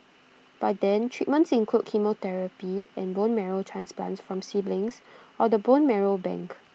by then treatments include chemotherapy and bone marrow transplants from siblings or the bone marrow bank